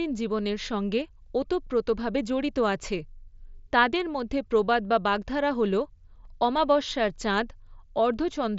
জীবনের সঙ্গে ওতপ্রোতভাবে জড়িত আছে, তাদের মধ্যে প্রবাদ বা বাগধারা হল, অমাবস্যার চাঁদ, অর্ধচন্দ্র